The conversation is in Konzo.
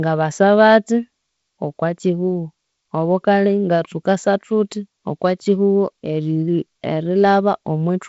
ngabasa bathi okwa kihugho, obwo kale ngathukasa thuthi okwa kihugho erile erilhaba